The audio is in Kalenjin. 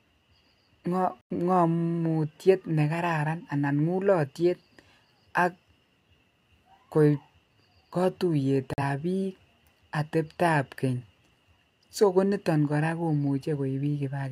ngomutiet nekararan anan ngulotyet ak kotuyetab biik atebtab keny, so niton kora komuche koib